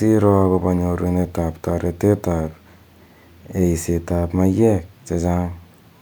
si �iro akopa nyorunetap taretet ap eiseet ap maiyek che chang'